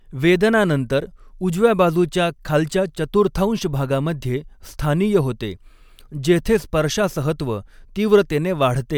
वेदना नंतर उजव्या बाजूच्या खालच्या चतुर्थांश भागामध्ये 'स्थानीय' होते जेथे स्पर्शासहत्व तीव्रतेने वाढते.